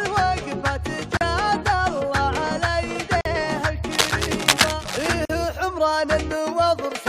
الوقفة تجاد الله على يديه الكريمة ايه حمران النواظر